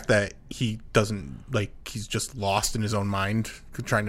that he doesn't like he's just lost in his own mind trying to